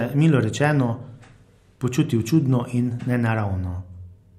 milo rečeno, počutil čudno in nenaravno.